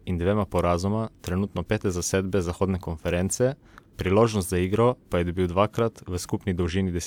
in dvema porazoma trenutno pete zasedbe zahodne konference, priložnost za igro pa je dobil dvakrat v skupni dolžini